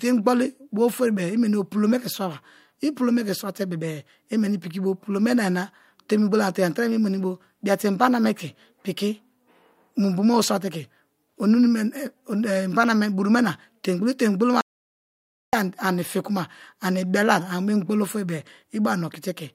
ingbo bari ofori bee i meni bo pulo me ke swaba, i pulo me ke swato be-e i meni piki bo pulo me na ani na temi gholomu tereme, ani tereme i meni bo bia te inbana me ke piki mubu me bo swa te ke buru me na temi gbolonia ba, i temi gboloma ani fi kuma ani belai ani bo ingboli ofori be-e i bo ani okite ke